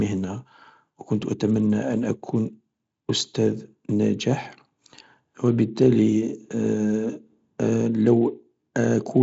المهنة و كنت أتمنى أن أكون أستاذ ناجح بالتالي لو أكون